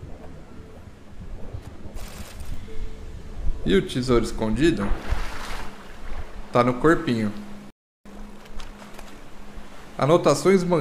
E o tesouro escondido? Tá no corpinho. Anotações